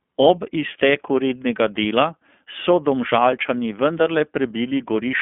Ob izteku rednega dela so Domžalčani vendarle prebili goriško